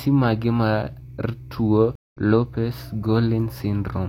mage mar tuo Lopes Gorlin syndrome?